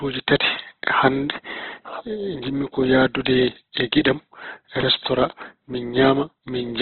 tati hannde njiɗmi ko yahdude e giɗo am restora. Min ñaama.